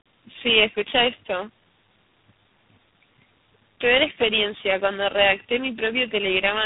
Sí, escucha esto. Peor experiencia cuando redacté mi propio telegrama